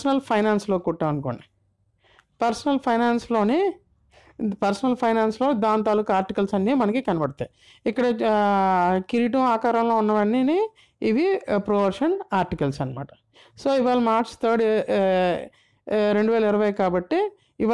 personal ఫైనాన్స్లో కొట్టాం అనుకోండి పర్సనల్ ఫైనాన్స్లోనే పర్సనల్ ఫైనాన్స్లో దాని తాలూకు ఆర్టికల్స్ అన్నీ మనకి కనబడతాయి ఇక్కడ కిరీటం ఆకారంలో ఉన్నవన్నీ ఇవి ప్రొవర్షన్ ఆర్టికల్స్ అనమాట సో ఇవాళ మార్చ్ థర్డ్ రెండు వేల ఇరవై కాబట్టి ఇవాళ